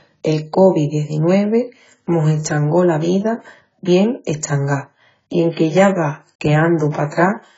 El COVID-19 mos eschangó la vida bien eschangá i enque ya va queandu patrás,